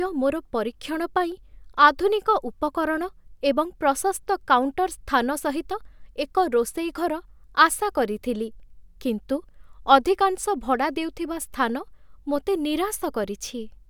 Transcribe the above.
ମୋର ପରୀକ୍ଷଣ ପାଇଁ ଆଧୁନିକ ଉପକରଣ ଏବଂ ପ୍ରଶସ୍ତ କାଉଣ୍ଟର୍ ସ୍ଥାନ ସହିତ ଏକ ରୋଷେଇ ଘର ଆଶା କରିଥିଲି, କିନ୍ତୁ ଅଧିକାଂଶ ଭଡ଼ା ଦେଉଥିବା ସ୍ଥାନ ମୋତେ ନିରାଶ କରିଛି